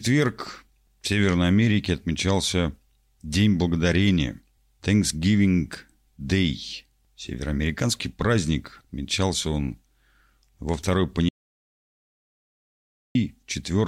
четверг в Северной Америке отмечался День Благодарения, Thanksgiving Day. Североамериканский праздник, отмечался он во второй понедельник и четвертый